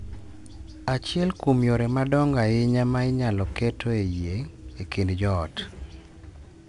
Achiel kuom yore madongo ahinya ma inyalo ketoe yie e kind joot .